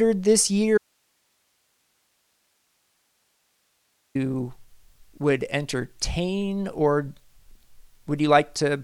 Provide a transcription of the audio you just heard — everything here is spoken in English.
this year? you would entertain, or would you like to